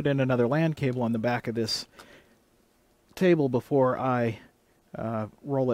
in another LAN cable on the back of this table before I uh, roll